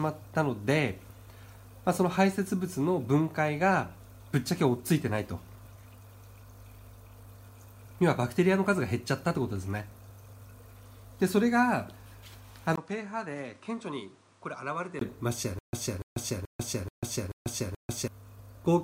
まったので、まあ、その排泄物の分解がぶっちゃけ追っついてないと今はバクテリアの数が減っちゃったってことですねでそれがあの pH で顕著にこれ現れてましたよ